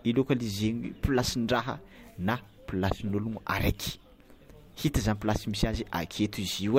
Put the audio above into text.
hilocalizena plasindraha na plasin'ologno araiky hita izany plasy misy azy aketo izy io